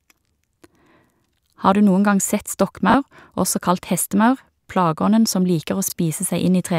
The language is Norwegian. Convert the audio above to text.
Har du noen gang sett stokkmaur, også kalt hestemaur, plageånden som liker å spise seg inn i